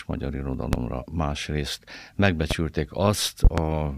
magyar irodalomra, másrészt megbecsülték azt a